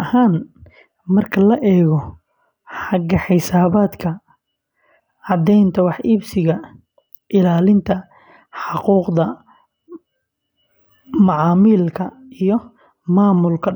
ahaan marka la eego xagga xisaabaadka, caddaynta wax iibsiga, ilaalinta xuquuqda macaamilka, iyo maamulka